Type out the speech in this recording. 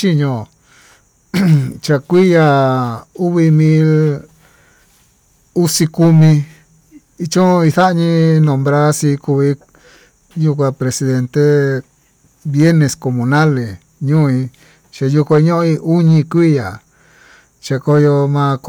chi'í ño'o um, chakuiya'a uu vii mil uxi kumi choin xañii nombrar xii kui ñuka presidente vienes comunales ñoin, cheñoko ño'í uni kui'a chekoyo ma'a